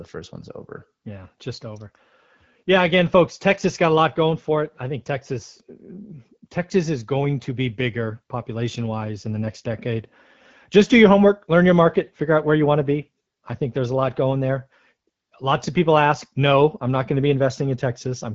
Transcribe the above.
the first ones over. Yeah, just over. Yeah, again, folks, Texas got a lot going for it. I think Texas Texas is going to be bigger population wise in the next decade. Just do your homework, learn your market, figure out where you want to be. I think there's a lot going there. Lots of people ask, no, I'm not going to be investing in Texas. I'm